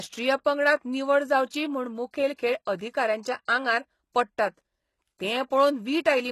राश्ट्रीय पंगडांत निवड जावची म्हूण मुखेल खेळ अधिकाऱ्यांच्या आंगार पडटात, तें पळोवन वीट आयली